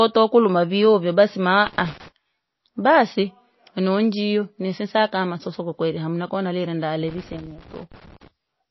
mutoto kuluma vi- ovya. Basi ma- aha, baasi! Nonjiyo nisinsaka masoso kwakweri hamuna konalire ndola vi sehemu yatula.